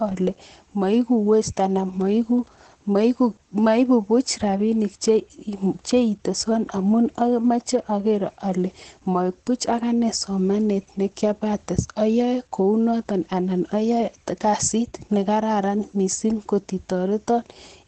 ole maiku waste anan maiku buch rabinik che iteswon amuch agere ale mabuch anane somanet ne kiabates, ayae kou noton anan ayae kasit ne kararan mising kot itoriton